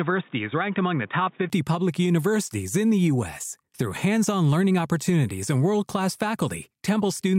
University is ranked among the top 50 public universities in the U.S. Through hands on learning opportunities and world class faculty, Temple students